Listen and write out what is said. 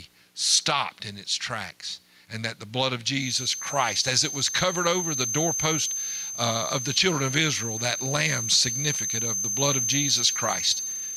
stopped in its tracks and that the blood of Jesus Christ, as it was covered over the doorpost uh, of the children of Israel, that lamb significant of the blood of Jesus Christ, we